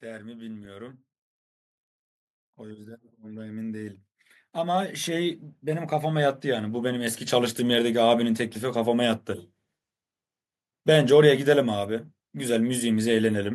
der mi bilmiyorum. O yüzden onda emin değilim. Ama şey benim kafama yattı yani. Bu benim eski çalıştığım yerdeki abinin teklifi kafama yattı. Bence oraya gidelim abi. Güzel müziğimizi eğlenelim.